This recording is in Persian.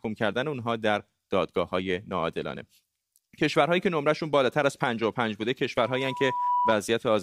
کردن اونها در دادگاه های ناعادلانه کشورهایی که نمرهشون بالاتر از 55 بوده کشورهایی که وضعیت